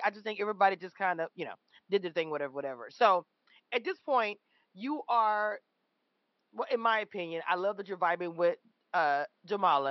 I just think everybody just kind of, you know, did the thing, whatever, whatever. So at this point, you are, well, in my opinion, I love that you're vibing with uh Jamala